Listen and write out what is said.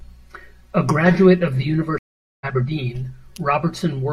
A graduate of the University Aberdeen, Robertson